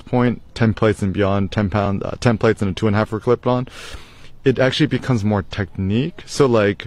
point, templates and beyond, ten pound uh, templates and a two and a half were clipped on, it actually becomes more technique. So like